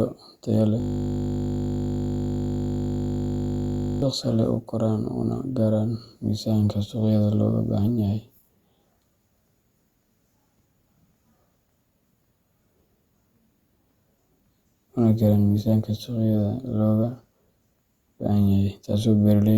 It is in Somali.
tayo leh dhakhso leh u koraan una gaaraan miisaanka suuqyada looga baahanyahay, taasoo beeraleyda